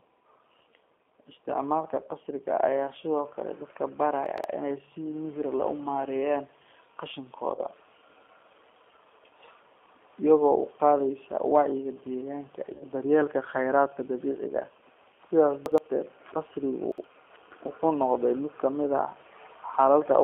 Isticmaalka qasriga ayaa sidoo kale dadka baraya in ay si miyir leh u maareeyaan qashinkooda, iyagoo doorbidaya in ay dib u isticmaalaan halkii ay tuuri lahaayeen. Tani waxay kor u qaadaysaa wacyiga deegaanka iyo daryeelka khayraadka dabiiciga ah. Sidaas darteed, qasrigu wuxuu noqday mid ka mid ah xalalka